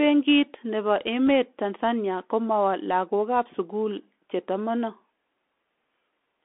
beenkit nebo emeet Tanzania komawaa lakookab sukuul chetamano